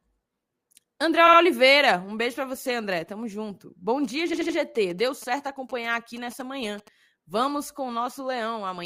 André Oliveira, um beijo para você, André. Tamo junto. Bom dia, GT. Deu certo acompanhar aqui nessa manhã. Vamos com o nosso leão. Amanhã